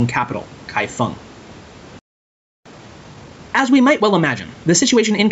capital, Kaifeng. As we might well imagine, the situation in